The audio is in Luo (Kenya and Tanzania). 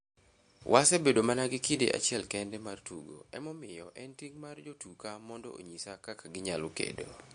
Wasebedo mana gi kinde achiel kende mar tugo emomiyo en ting' mar jotuka mondo onyisa kaka kinyalo kedo.